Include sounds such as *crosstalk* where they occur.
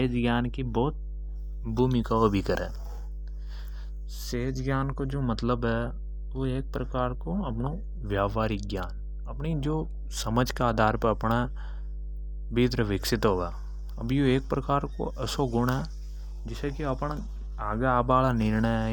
ज्ञान की बड़ी भूमिका का हो बी करे सहज ज्ञान को अर्थ हो भी करे अप नो व्यवहारिक ज्ञान है जो की समझ के आधार पे विकसित हो बी करे अब यो एक असो *noise* गुण है जिसे अप ण आगे आबा हाला निर्णय